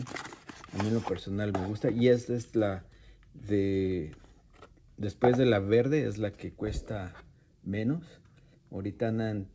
A mí en lo personal me gusta. Y esta es la de... Después de la verde es la que cuesta menos. Ahorita anda